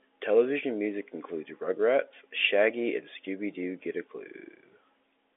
Television music includes "Rugrats", "Shaggy and Scooby-Doo Get a Clue!